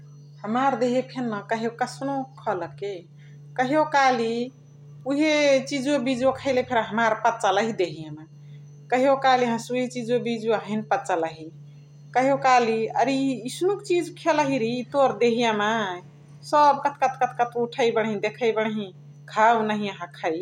हमार देहिया फेनी न कहियो कसनुक खलक के कहियो काली उहे चिजुवा बिजुवा कहिले फेरी हमार पचलही देहिया म कहियो काली हसे उहे चिजुवा बिजुवा हैने पचलही । कहियो काली अरि इएसनुक चिजु खेलही रि तोर देहिया मा सब कथ कथ कथ कथ उठै बणही देखइ बणही घाउ नहिया हखइ